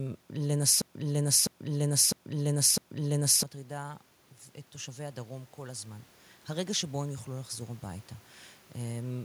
לנסות שמטרידה את תושבי הדרום כל הזמן. הרגע שבו הם יוכלו לחזור הביתה. אמ,